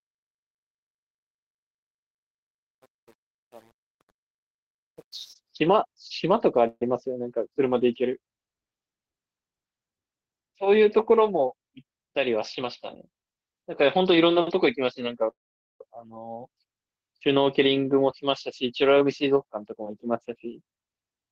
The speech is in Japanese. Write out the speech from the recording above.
車で、そうです。いろんなとこ行ってたんですけど。島、島とかありますよね。なんか車で行ける。そういうところも行ったりはしましたね。なんか本当いろんなとこ行きました。なんか、あのシュノーケリングもしましたし、美ら海水族館とかも行きましたし、